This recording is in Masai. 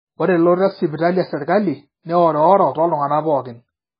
ore elototo esipitali esirkali neorioro tooltung'anak pooki